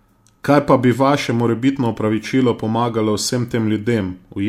Kaj pa bi vaše morebitno opravičilo pomagalo vsem tem ljudem,